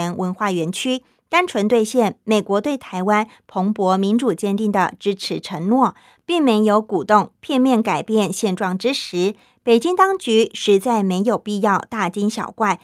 文化园区。单纯兑现美国对台湾蓬勃民主、坚定的支持承诺，并没有鼓动片面改变现状之时，北京当局实在没有必要大惊小怪